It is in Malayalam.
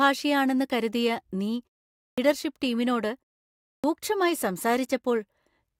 മൃദുഭാഷിയാണെന്ന് കരുതിയ നീ ലീഡർഷിപ്പ് ടീമിനോട് രൂക്ഷമായി സംസാരിച്ചപ്പോൾ